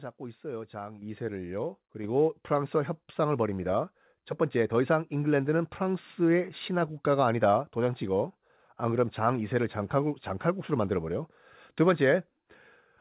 잡고 있어요. 장 2세를요. 그리고 프랑스와 협상을 벌입니다. 첫 번째, 더 이상 잉글랜드는 프랑스의 신하 국가가 아니다. 도장 찍어. 안 그럼 장 2세를 장칼국, 장칼국수로 만들어버려. 두 번째,